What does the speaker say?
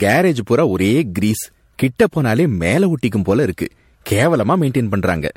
Garage பூரா ஒரே grease. கிட்ட போனாலே மேல ஒட்டிக்கும் போல இருக்கு. கேவலமா மெயின்டைன் பண்றாங்க.